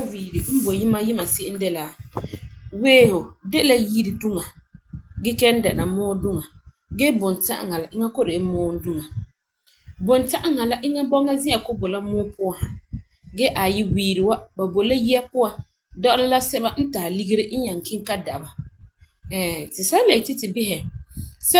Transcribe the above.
wehu n bo yima yima se'em de la, wehu de la yire duŋala muui duŋa gee bunta'aŋa iŋa ko'o de la muui duŋa. Bunta'aŋa iŋa buŋa zi'an ko'o bɔna la muui puan han gee aayi wiiri ba bo la yɛ puan dɔla la sɛba n tari ligeri n nyaŋɛ kiŋɛ ka da ba ti san yeti ti behe sɛba